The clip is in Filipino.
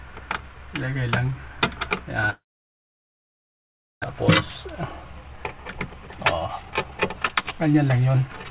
Ilagay lang. Yan. Tapos, kanya lang yon.